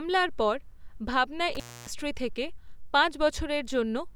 হামলার পর ভাবনা ইন্ডাস্ট্রি থেকে পাঁচ বছরের জন্য